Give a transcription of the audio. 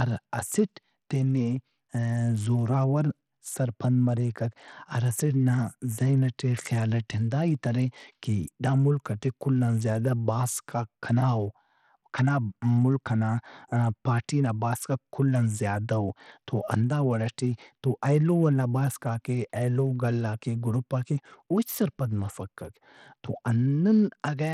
ہر اسٹ یتنے زوراور سرپند مریکک۔ ہر اسٹ نا ذہن ئٹے، خیال ئٹے ہندا ہیت ارے کہ دا ملک ئٹے کل آن زیات باسکاک کنا او۔ کنا ملک ئنا پارٹی نا باسکاک کل آن زیادہ او۔ تو ہندا وڑ ئٹے تو ایلو ولّا باسکاک ئے، ایلو گلّاک ئے، گروپاک ئے او ہچ سرپند مفکک۔ توہنُّن اگہ